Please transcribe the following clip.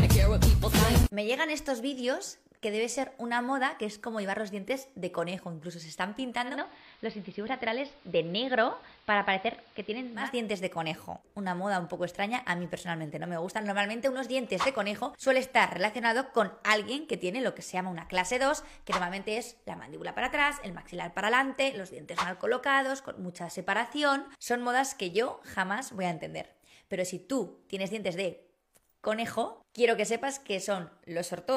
I care what people think. Me llegan estos vídeos que debe ser una moda que es como llevar los dientes de conejo. Incluso se están pintando los incisivos laterales de negro para parecer que tienen más dientes de conejo. Una moda un poco extraña, a mí personalmente no me gustan. Normalmente unos dientes de conejo suele estar relacionado con alguien que tiene lo que se llama una clase 2, que normalmente es la mandíbula para atrás, el maxilar para adelante, los dientes mal colocados, con mucha separación. Son modas que yo jamás voy a entender. Pero si tú tienes dientes de conejo, quiero que sepas que son los